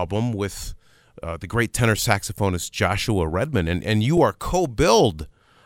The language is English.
album with uh, the great tenor saxophonist Joshua Redman. And, and you are co billed